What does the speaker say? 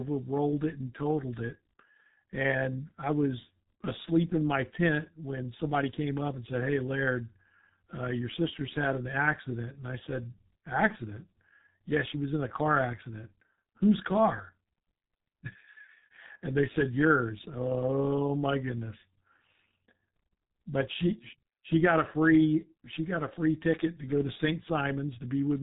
rolled it, and totaled it. And I was asleep in my tent when somebody came up and said, Hey, Laird, uh, your sister's had an accident. And I said, Accident? Yeah, she was in a car accident. Whose car? and they said yours. Oh my goodness! But she she got a free she got a free ticket to go to St. Simon's to be with